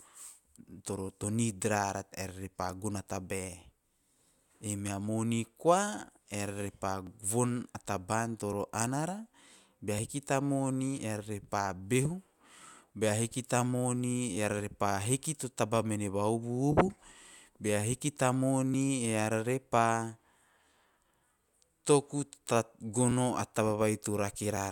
toro to nid rara eara re pa gono a tabae, ei mea moni koa eara re pa von a taba`an toro an ara bea hiki ta moni eara re pa behu, behu hiki ta moni eara re pa hiki to taba mene va uvu`uvu, bea hiki ta moni eara re pa toku ta gono a taba vai to rake rara